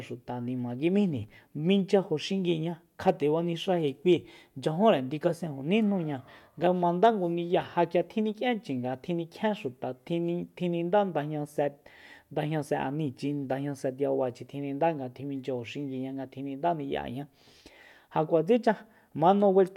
xuta nima kim'íjni minchyajo xinguiña fanixaji kui nchyajúnre ndiukasejunijnuña nga manda ngu ni'ya ja k'ia tjinik'ian chinga tjinikjien xuta tjini- tjininda ndajñase ndajñase anichi ndajñase tiaba tjinidá nga tjimichyajo xinguiña nga tjinindá ni'yañá ja kuatsecha manobuelta